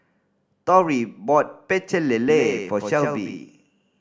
Torrie bought Pecel Lele for Shelvie